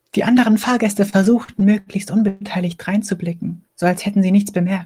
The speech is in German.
Die anderen Fahrgäste versuchten möglichst unbeteiligt dreinzublicken, so als hätten sie nichts bemerkt.